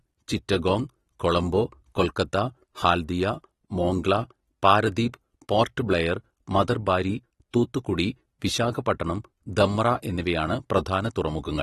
ചിറ്റഗോങ്, കൊളംബോ, കൊൽക്കത്ത ഹാല്ദിയ, മോംഗ്ല, പാരദീപ്, പോർട്ട് ബ്ലെയർ, മതർബാരി, തൂത്തുക്കുടി, വിശാഖപട്ടണം, ധമ്ര എന്നിവയാണ് പ്രധാന തുറമുഖങ്ങൾ.